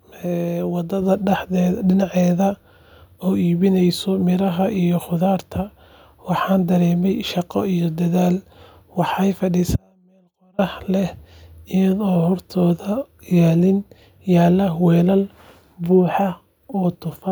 waddada dhinaceeda oo iibinaysa miraha iyo khudradda, waxaan dareemay shaqo iyo dadaal. Waxay fadhidaa qorrax leh iyadoo hortooda yaallaan weelal buuxa oo